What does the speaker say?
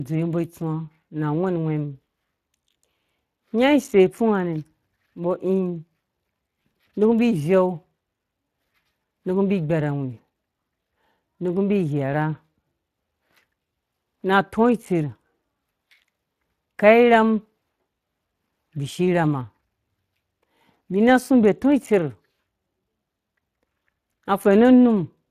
dzowe mbɔ ituwã na agwenghwɛ̃ mum nya isei pfung ha nɛ nbɔ neku mbi ivɛu neku mbi ighɛrawi zeku mbi igharha na tɔɔ̃ itser kau irham gbishi irhamhã mina asu mbi atɔ itser na frɛnu unum